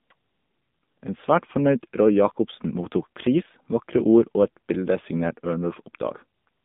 En svært fornøyd Roy Jacobsen mottok pris, vakre ord og et bilde signert Ørnulf Opdahl.